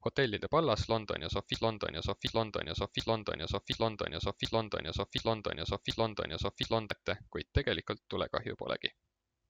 Hotellide Pallas, London ja Sophia ette, kuid tegelikult tulekahju polegi.